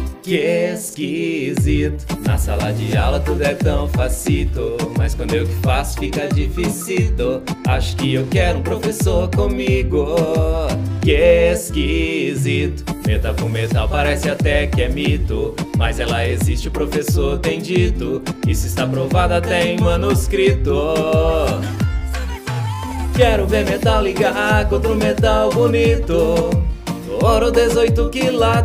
Que esquisito! Na sala de aula tudo é tão facito, mas quando eu que faço fica difícil. Acho que eu quero um professor comigo, que é esquisito. Meta por metal parece até que é mito, mas ela existe, o professor tem dito. Isso está provado até em manuscrito. Quero ver metal ligar contra um metal bonito. Ouro 18